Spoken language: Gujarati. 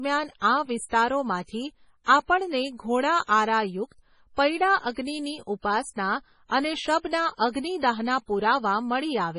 દરમિયાન આ વિસ્તારોમાંથી આપણને ઘોડાઆરાયુકત પૈડાંઅગ્નિની ઉપાસના અને શબના અગ્નિદહના પુરાવા મળી આવે